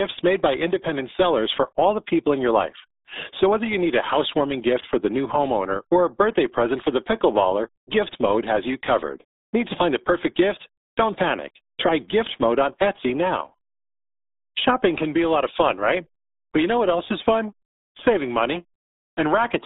gifts made by independent sellers for all the people in your life. So whether you need a housewarming gift for the new homeowner or a birthday present for the pickleballer, gift mode has you covered. Need to find the perfect gift? Don't panic. Try gift mode on Etsy now. Shopping can be a lot of fun, right? But you know what else is fun? Saving money. And Rakuten